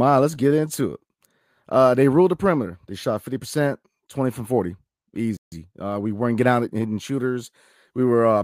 my, let's get into it. Uh, they ruled the perimeter. They shot 50%, 20 from 40 easy. Uh, we weren't getting out hitting shooters. We were uh,